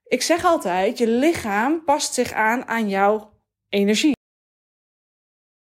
ik zeg altijd, je lichaam past zich aan aan jouw energie.